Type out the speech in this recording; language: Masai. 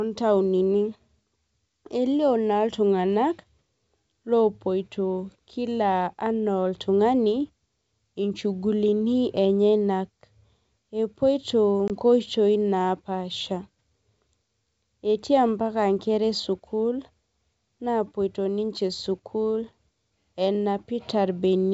tontauni elio na ltunganak opoito kila ana oltungani chugulini ana nenyanal epoito nkwapi naapasha etii mpaka nkera esukul napoto sukul enapita irbeniak